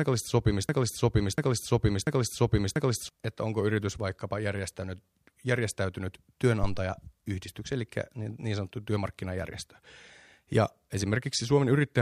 paikallista sopimista että onko yritys vaikkapa järjestänyt, järjestäytynyt työnantajayhdistyksen, eli niin, niin sanottu työmarkkinajärjestö. Ja esimerkiksi Suomen yrittäjät